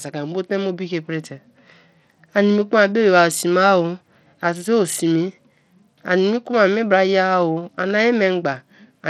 an bo teme obi ke iprite ani kuma mie oyio oro sme o a siso sme ani kma a bi bra ye o ani memgba